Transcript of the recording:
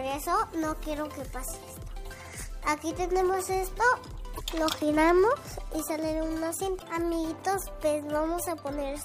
eso no quiero que pase esto. Aquí tenemos esto, lo giramos y sale una cinta. Amiguitos, pues vamos a poner